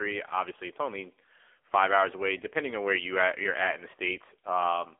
Obviously, it's only five hours away, depending on where you at you're at in the states. Um,